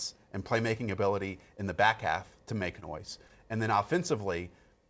and playmaking ability in the back half to make noise. And then offensively,